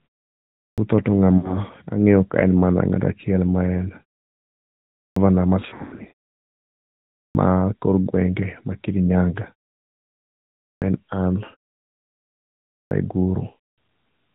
Chutho to ng'ama ang'eyo kae en mana ng'ato achiel ma en Gavana masani makor gwenge ma kirin yaga en Ann Waiguru.